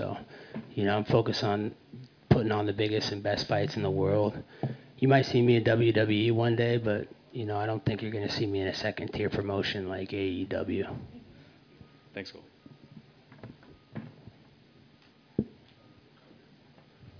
you know I'm focused on putting on the biggest and best fights in the world. You might see me in WWE one day, but you know I don't think you're going to see me in a second tier promotion like AEW. Thanks, Cole.